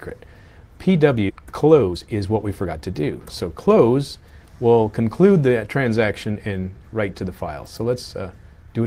secret. pw.close is what we forgot to do. So close will conclude the transaction and write to the file. So let's uh, do